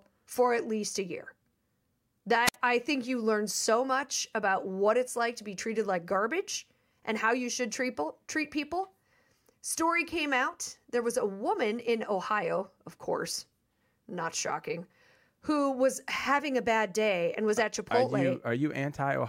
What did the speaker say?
for at least a year. That I think you learn so much about what it's like to be treated like garbage and how you should treat, treat people, story came out. There was a woman in Ohio, of course, not shocking, who was having a bad day and was at Chipotle. Are you, are you anti